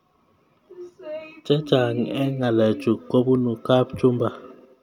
Chechang eng ngalechu kobunu kapchumba